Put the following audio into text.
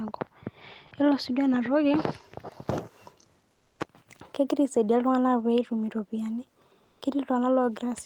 enkop, yiolo sii duo ena toki, kegira aisaidia iltung'ana peetum iropiani, ketii iltung'ana ogira